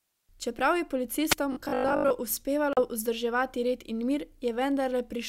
Čeprav je policistom kar dobro uspevalo vzdrževati red in mir, je vendarle